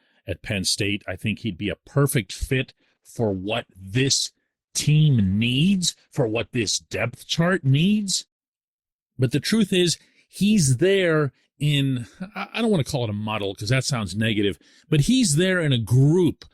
at Penn State. I think he'd be a perfect fit for what this team needs, for what this depth chart needs. But the truth is, he's there in I don't want to call it a model because that sounds negative, but he's there in a group